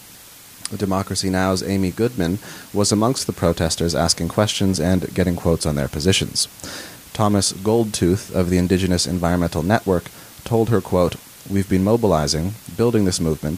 Democracy Now!'s Amy Goodman was amongst the protesters asking questions and getting quotes on their positions. Thomas Goldtooth of the Indigenous Environmental Network told her, quote, We've been mobilizing, building this movement,